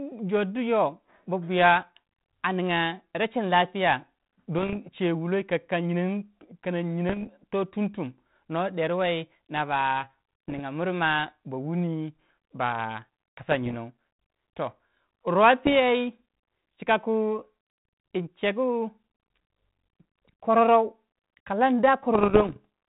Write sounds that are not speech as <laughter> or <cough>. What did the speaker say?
jor diyo buya a ninga <unintelligible> che wuloy ka kanani nyinor toh tum tum no der wei no ba ninga mirma ba wuni. ba kasa nyinow. rop yei cika kwi cegu kororow